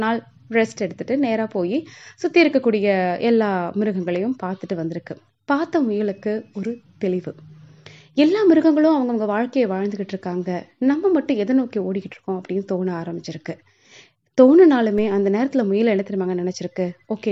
நாள் ரெஸ்ட் எடுத்துட்டு நேராக போய் சுற்றி இருக்கக்கூடிய எல்லா மிருகங்களையும் பார்த்துட்டு வந்திருக்கு பார்த்த முயலுக்கு ஒரு தெளிவு எல்லா மிருகங்களும் அவங்கவுங்க வாழ்க்கையை வாழ்ந்துக்கிட்டு இருக்காங்க நம்ம மட்டும் எதை நோக்கி ஓடிக்கிட்டு இருக்கோம் அப்படின்னு தோண ஆரம்பிச்சிருக்கு தோணுனாலுமே அந்த நேரத்தில் முயல எடுத்துருவாங்க நினச்சிருக்கு ஓகே